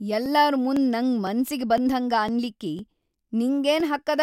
ಯಲ್ಲಾರ್‌ ಮುಂದ್‌ ನಂಗ್ ಮನ್ಸಿಗಿ ಬಂದ್ಹಂಗ ಅನ್ಲಿಕ್ಕಿ ನಿಂಗೇನ್ ಹಕ್‌ ಅದ?!